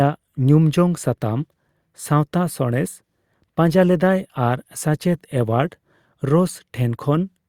ᱧᱩᱢᱡᱚᱝ ᱥᱟᱛᱟᱢ, ᱥᱟᱣᱛᱟ ᱥᱟᱬᱮᱥ, ᱯᱟᱸᱡᱟ ᱞᱮᱫᱟᱭ ᱟᱨ ᱥᱟᱪᱮᱫ ᱮᱰᱣᱟᱨᱰ ᱨᱚᱥ ᱴᱷᱮᱱᱠᱷᱚᱱ